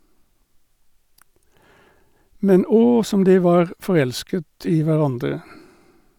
Men, åh som de var forelsket i hverandre.